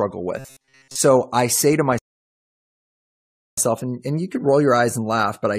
with. So I say to myself, and, and you could roll your eyes and laugh, but I